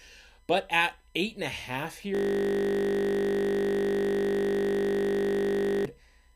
But at eight and a half here,